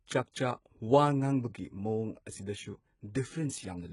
ꯆꯥꯛꯆꯥ ꯋꯥ ꯉꯥꯡꯕꯒꯤ ꯃꯋꯣꯡ ꯑꯁꯤꯗꯁꯨ ꯗꯤꯐꯔꯦꯟꯁ ꯌꯥꯝꯅ ꯂꯩ꯫